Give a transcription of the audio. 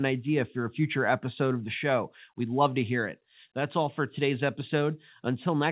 an idea for a future episode of the show. We'd love to hear it. That's all for today's episode. Until next